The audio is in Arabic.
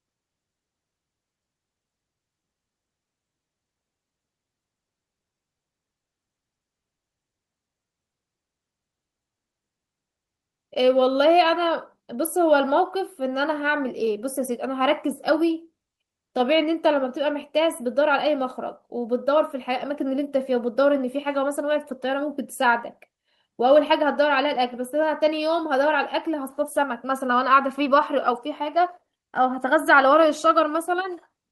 إيه والله انا بص هو الموقف ان انا هعمل ايه بص يا سيدي انا هركز قوي طبيعي ان انت لما بتبقى محتاس بتدور على اي مخرج وبتدور في الحياة الاماكن اللي انت فيها وبتدور ان في حاجة مثلا وقعت في الطيارة ممكن تساعدك واول حاجة هتدور عليها الاكل بس انا تاني يوم هدور على الاكل هصطاد سمك مثلا لو انا قاعدة في بحر او في حاجة او هتغذى على ورق الشجر مثلا